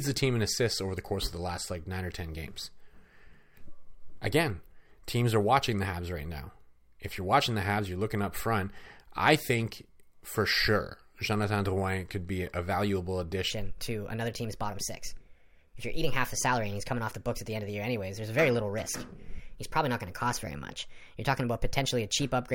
the team in assists over the course of the last like 9 or 10 games. Again, teams are watching the Habs right now. If you're watching the Habs, you're looking up front. I think for sure Jonathan Drouin could be a valuable addition to another team's bottom six if you're eating half the salary and he's coming off the books at the end of the year anyways, there's very little risk. He's probably not going to cost very much. You're talking about potentially a cheap upgrade